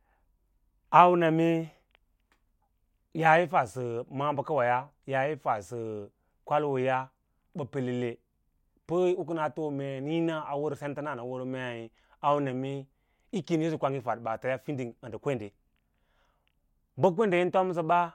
Auname yaa yi fadsə maꞌa’ bəka waya fadsə kwaloya ba pelelele pə u kə naa too mee niĩ a bə sents wo nə əws mei auname yi kimisə kwang yí fad ɓaataya ə ndə kwende. Bə kwende yin tom sə ba,